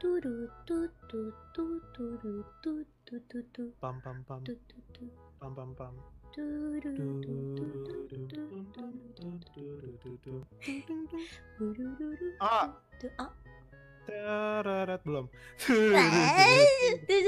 tu tu tu tu tu tu tu tu tu tu pam pam pam tu tu tu pam pam pam ah! ah. Tararat belum.